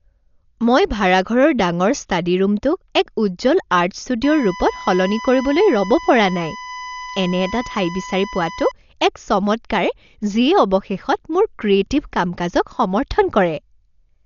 মই ভাড়াঘৰৰ ডাঙৰ ষ্টাডীৰূমটোক এক উজ্জ্বল আৰ্ট ষ্টুডিঅ'ৰ ৰূপত সলনি কৰিবলৈ ৰ'ব পৰা নাই। এনে এটা ঠাই বিচাৰি পোৱাটো এক চমৎকাৰ যিয়ে অৱশেষত মোৰ ক্ৰিয়েটিভ কাম কাজক সমৰ্থন কৰে।